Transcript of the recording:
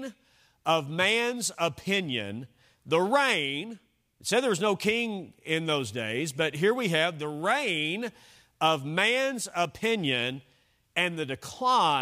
of man's opinion, the reign, it said there was no king in those days, but here we have the reign of man's opinion and the decline